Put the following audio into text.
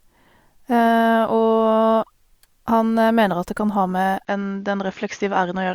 Og han mener at det det kan ha med en den refleksive r-en å